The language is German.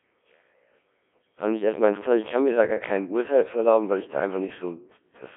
fand ich erstmal interessant. Ich kann mir da gar kein Urteil zu erlauben, weil ich da einfach nicht so das